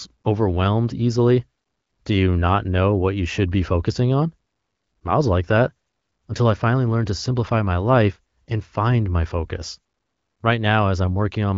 overwhelmed easily? Do you not know what you should be focusing on? I was like that until I finally learned to simplify my life and find my focus. Right now, as I'm working on